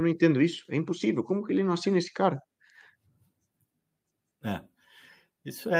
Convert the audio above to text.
não entendo isso. É impossível. Como que ele não assina esse cara? É. Isso